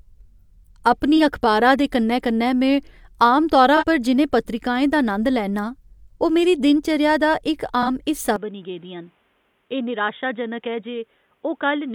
अपनी अखबारा दे कन्नै कन्नै में आमतौरा पर जि'नें पत्रिकाएं दा नंद लैन्ना आं ओह् मेरी दिन चर्या दा इक आम हिस्सा बनी गेदियां न। एह् निराशाजनक ऐ जे ओह् कल्ल